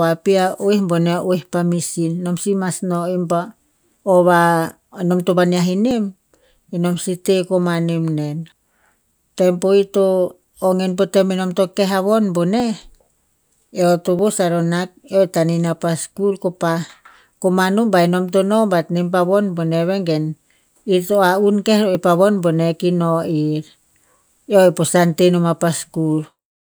va, pi a oh boneh a oeh pa misin nom si mas no en pa o va nom to vaneh inem nom si teh koman inem nen. Tem po ito ong en po tem enom to keh a von boneh, eo to vos aro na eo taneh ma pa skul ko pa koman no ba nom to no bat nem pa von boneh. Vengen in to a'un keh roh en pa von boneh ki no err, eo eh pusan teh noma pa skul.